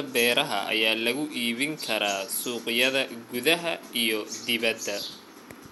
beeraha ayaa lagu iibin karaa suuqyada gudaha iyo dibadda.